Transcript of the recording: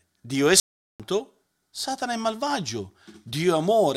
Dio è santo, Satana è malvagio, Dio è amore,